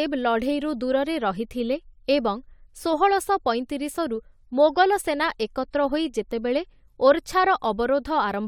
ଲଢ଼େଇରୁ ଦୂରରେ ରହି ଥିଲେ, ଏବଂ ଷୋହଳଶ ପଇଁତିରିଶ ରୁ ମୋଗଲ ସେନା ଏକତ୍ର ହୋଇ ଯେତେବେଳେ ଓରଛା୍ ର ଅବରୋଧ ଆରମ୍ଭ